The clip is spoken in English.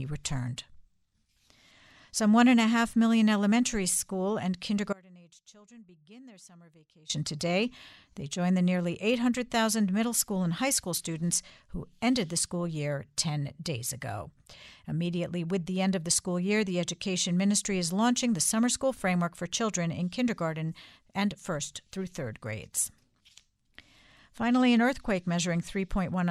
returned. Some one and a half million elementary school and kindergarten vacation today. They join the nearly 800,000 middle school and high school students who ended the school year 10 days ago. Immediately with the end of the school year, the Education Ministry is launching the Summer School Framework for Children in kindergarten and first through third grades. Finally, an earthquake measuring 3.1